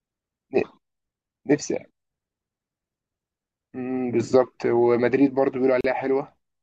ن- نفسي امم بالظبط ومدريد برضو بيقولوا عليها حلوه